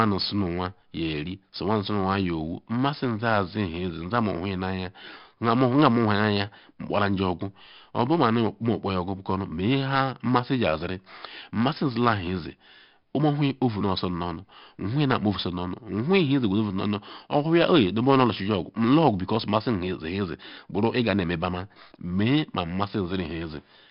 nu sunu nwa yeri sunu anwa nu su anwa iyowu nmasi zaazi hezi nzam ihunaanya nu nha ma huna aa anya nkpole ke ogor obuma me yokpo oyor me ha nmasiziri nmasi zila nu hezi nzohu ovu nsu nu onu ihuyi na akpa ovu nu su ihuyi he iqizo nunzo na ama na ha be nu oluziowwu nluoqwu because nmazi zihezi buru kpo iqa neme bama mee ma nmasi ziri hezi.